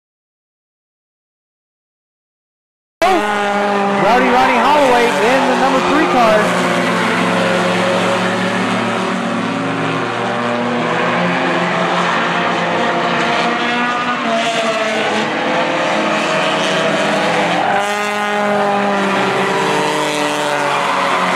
Ronnie Holloway in the number three car.